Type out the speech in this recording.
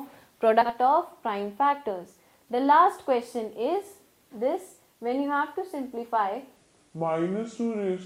product of prime factors. The last question is this when you have to simplify minus 2 raised